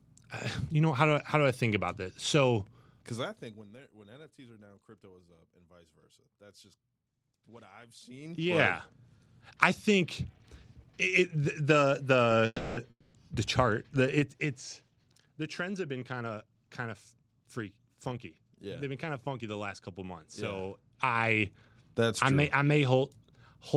Uh, you know how do I, how do I think about this? So because I think when they when NFTs are down, crypto is up, and vice versa. That's just what I've seen. Yeah, but... I think it, the the the chart the it, it's the trends have been kind of kind of freak funky. Yeah, they've been kind of funky the last couple months. So I that's I may I may hold